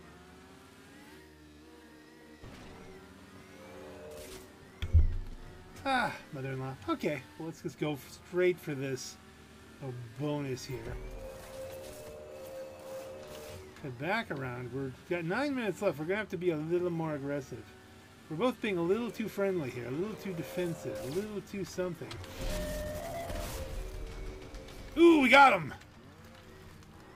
Mother-in-law. Okay, well, let's just go straight for this bonus here. Head back around. We've got nine minutes left. We're going to have to be a little more aggressive. We're both being a little too friendly here, a little too defensive, a little too something. Ooh, we got him!